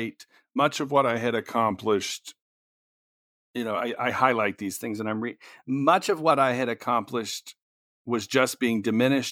much of what I had accomplished. You know, I, I highlight these things, and I'm re- much of what I had accomplished was just being diminished,